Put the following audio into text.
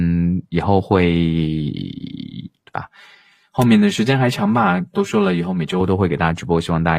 以后会，对吧？后面的时间还长吧，都说了以后每周都会给大家直播，希望大家